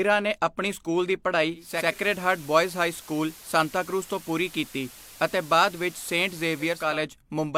ਮਹਿਰਾ ਨੇ ਆਪਣੀ ਸਕੂਲ ਦੀ ਪੜ੍ਹਾਈ Sacred Heart Boys High School, Santacruz ਤੋਂ ਪੂਰੀ ਕੀਤੀ ਅਤੇ ਬਾਅਦ ਵਿੱਚ ਸੇਂਟ ਜ਼ੇਵੀਅਰਜ਼ ਕਾਲਜ, ਮੁੰਬਈ